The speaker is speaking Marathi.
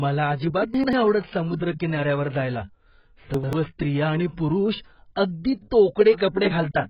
मला अजिबात नाही आवडत समुद्रकिनाऱ्यावर जायला. सर्व स्त्रिया आणि पुरुष अगदी तोकडे कपडे घालतात.